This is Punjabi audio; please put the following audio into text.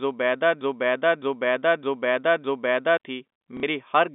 ਜ਼ੁਬੈਦਾ ਦੀ ਸਾਥੀ ਮੇਰੀ ਹਰ